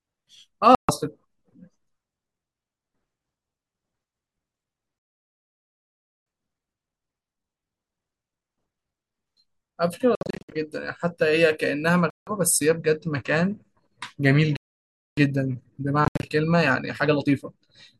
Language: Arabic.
اه اصل على فكرة لطيفة جدا يعني حتى هي كأنها مكتبة بس هي بجد مكان جميل جدا بمعنى الكلمة يعني حاجة لطيفة